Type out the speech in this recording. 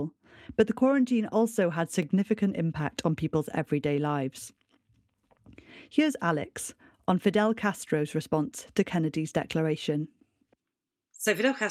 but the quarantine also had significant impact on people's everyday lives. Here's Alex on Fidel Castro's response to Kennedy's declaration. So, Fidel